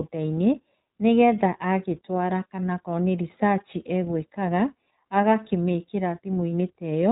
mũgũnda-inĩ nĩ getha agĩtwara kana akorwo nĩ research e gwĩkaga , agakĩmĩkĩra thimũ-inĩ ta ĩyo